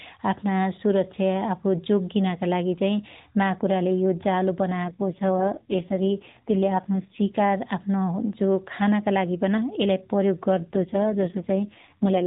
आफ्ना सुरक्षाका आफु जोग्गीनका लागि चाहि माकुराले यो जालो बनाको छ । यसरी त्यल्य आफ्नो सिकार आफ्नो जो खानाका लागि पन यइलाई प्रयोग गद्दो छ जसो चाहि मुलाई